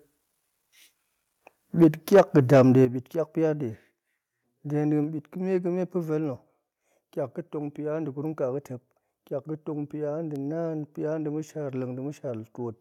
bit tiak ga̱ dam ɗe bit tiak pia ɗe de bit ga̱me ga̱me ga̱me pa̱vel na̱ tiak ga̱ tong pia de gurum kaga̱tep tiak ga̱ tong pia de naan pia de ma̱ shar leng de ma̱ shar tiot